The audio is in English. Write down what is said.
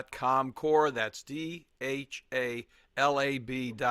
core. That's dhalab.com